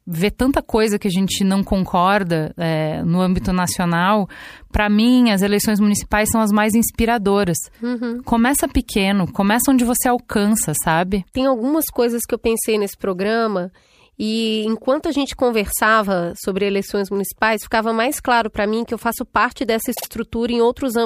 vê tanta coisa que a gente não concorda é, no âmbito nacional, para mim as eleições municipais são as mais inspiradoras. Uhum. Começa pequeno, começa onde você alcança, sabe? Tem algumas coisas que eu pensei nesse programa e enquanto a gente conversava sobre eleições municipais, ficava mais claro para mim que eu faço parte dessa estrutura em outros